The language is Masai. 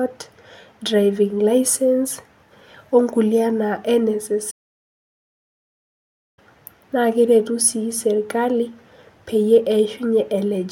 driving licence , onkulie anaa Nssf , naa keretu sii sirkali peyie eishunye elejare.